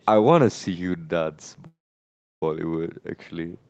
I want to see you dance Bollywood actually